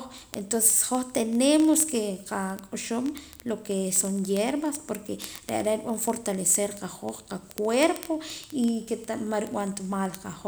entonces tenemos que qak'uxuuum hierbas re' re' rib'an fortalecer qahoj qacuerpo y que man rib'an ta mal qahoj